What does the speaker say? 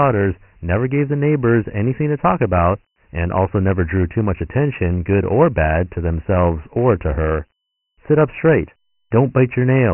daughters never gave the neighbors anything to talk about and also never drew too much attention, good or bad, to themselves or to her. Sit up straight. Don't bite your nails.